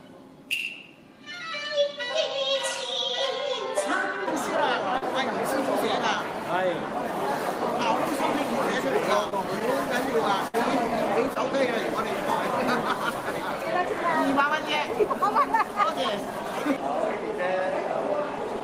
係，嗱，好心啲記者出嚟啦，好緊要啊！你你走低嚟我哋台，二百蚊啫，多謝。好，記者，